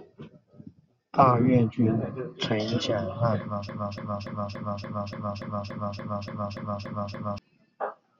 大院君曾想让他